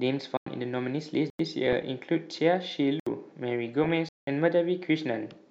Names found in The nominees' list This Year include Chia Shi Lu Mary Gomes and Madhavi Krishnan